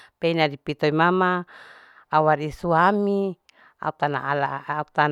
pe ina dipito mama au wari suami au tana aala au tana